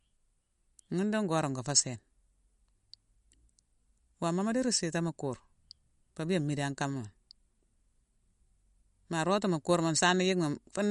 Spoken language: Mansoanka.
Ghune done gora ngo fé sééne. Woma mu di rispita mu kurma. Pabia mmidan kama. Ma rootu mu kurma, nsaana yickmo-m-fune